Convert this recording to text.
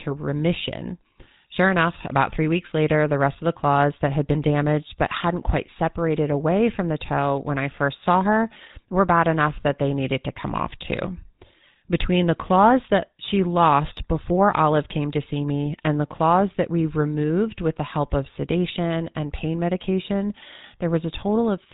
remission. Sure enough, about three weeks later, the rest of the claws that had been damaged but hadn't quite separated away from the toe when I first saw her were bad enough that they needed to come off too between the claws that she lost before Olive came to see me and the claws that we removed with the help of sedation and pain medication, there was a total of